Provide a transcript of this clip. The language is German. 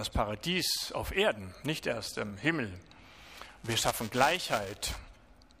das Paradies auf Erden, nicht erst im Himmel. Wir schaffen Gleichheit,